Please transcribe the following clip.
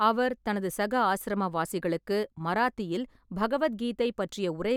அவர் தனது சக ஆசிரமவாசிகளுக்கு மராத்தியில் பகவத் கீதை பற்றிய